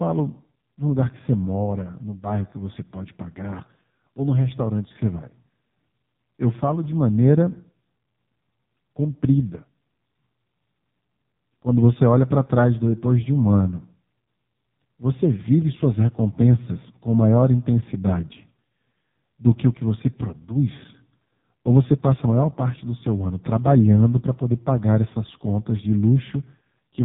falo no lugar que você mora, no bairro que você pode pagar, ou no restaurante que você vai. Eu falo de maneira comprida. Quando você olha para trás depois de um ano, você vive suas recompensas com maior intensidade do que o que você produz? Ou você passa a maior parte do seu ano trabalhando para poder pagar essas contas de luxo que